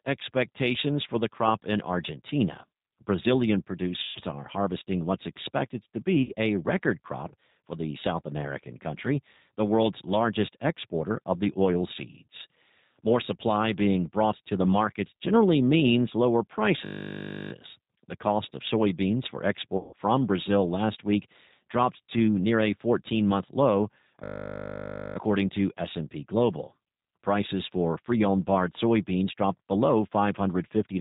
expectations for the crop in Argentina. Brazilian producers are harvesting what's expected to be a record crop for the South American country, the world's largest exporter of the oil seeds. More supply being brought to the market generally means lower prices. The cost of soybeans for export from Brazil last week dropped to near a 14-month low, according to S&P Global. Prices for free on board soybeans dropped below $550